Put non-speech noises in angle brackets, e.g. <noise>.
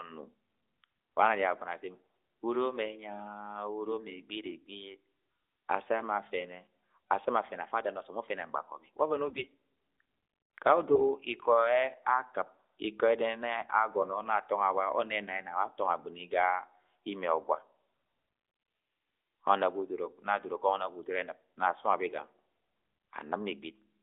ọnu wa nwẹ ẹna agwagune azem, “urom enya <hesitation> urom igbit Igbit assẹ mọ afẹnẹ” Assẹ mọ afẹnẹ afa ada na ọsọm wu ufẹnẹ ngbakọbi, wa ọvẹn ubi gayẹodo iko̱ẹ akɨp ikọẹ dẹnẹnẹ agọnọ nọ atọngọ awa, ọnnẹ ẹna yẹ ni awa atọngo agbɨni ga imi o̱gwa, <unintelligible> nọ adoro kọng ọnẹgwa udọro enɨp nọ asu mọ abigang anɨm mọ igbot.